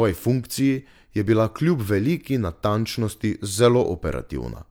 funkciji je bila kljub veliki natančnosti zelo operativna.